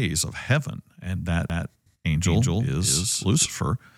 of heaven, and that angel is Lucifer,